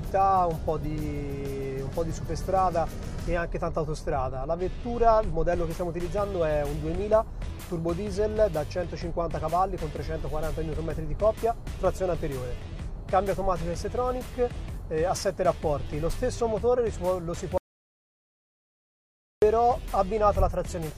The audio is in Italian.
città, un po' di, un po di superstrada, e anche tanta autostrada. La vettura, il modello che stiamo utilizzando è un 2000 turbo diesel da 150 cavalli con 340 Nm di coppia, trazione anteriore, cambio automatico S-Tronic eh, a 7 rapporti. Lo stesso motore lo si, può, lo si può però abbinato alla trazione